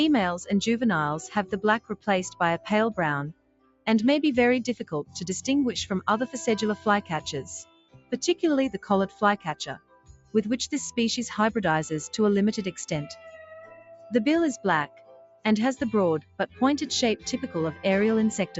females and juveniles have the black replaced by a pale brown, and may be very difficult to distinguish from other Ficedula flycatchers, particularly the collared flycatcher, with which this species hybridizes to a limited extent. The bill is black, and has the broad but pointed shape typical of aerial